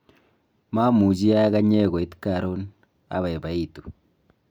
mamuchi akanye koit karon, abaibaitu